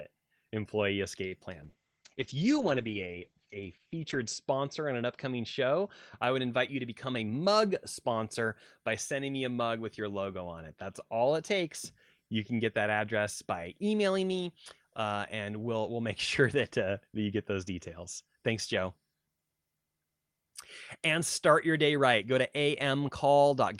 it. Employee Escape Plan. If you want to be a a featured sponsor on an upcoming show, I would invite you to become a mug sponsor by sending me a mug with your logo on it. That's all it takes. You can get that address by emailing me, uh, and we'll we'll make sure that uh, that you get those details. Thanks, Joe. And start your day right. Go to amcall.gilbertstudios.com,